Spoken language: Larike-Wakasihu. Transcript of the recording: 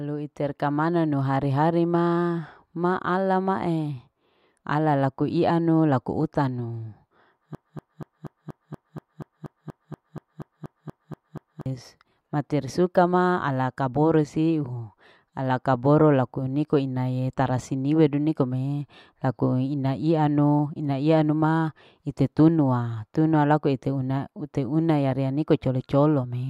iter kaman na hari. hari ma. ma alamae ala laku ianu laku utanu ater suka ma ala kabor siu. ala kaboro laku niko pasiniwe dunikome laku iya ianu. iya ianu ma laku tunu ma tunua laku ite una. ite una rea niko colo. colome